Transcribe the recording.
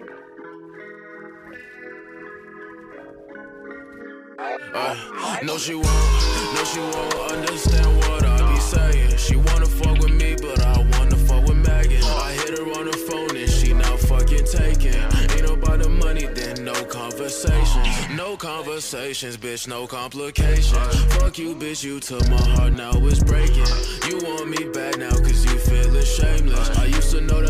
no, she won't. No, she won't understand what I be saying. She wanna fuck with me, but I wanna fuck with Megan. I hit her on the phone and she not fucking taking. Ain't about the money, then no conversations. No conversations, bitch, no complications. Fuck you, bitch, you took my heart, now it's breaking. know